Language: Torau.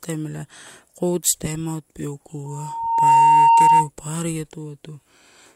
taim ela coach taimout pe okua, pe io kereu pa ari atoato,